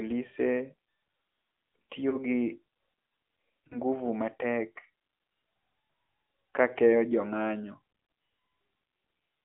polise tiyo gi nguvu matek ka keyo jo nganyo',